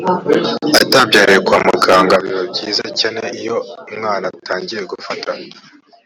atabyariye kwa muganga biba byiza cyane iyo umwana atangiye gufata